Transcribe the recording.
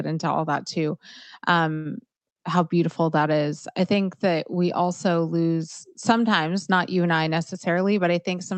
into all that too. Um, how beautiful that is. I think that we also lose sometimes, not you and I necessarily, but I think